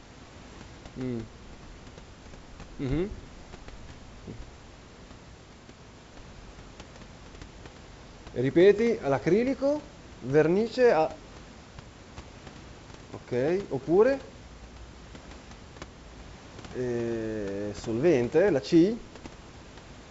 Mm. Mhm. Ripeti, all'acrilico, vernice a... Ok, oppure eh, solvente, la C.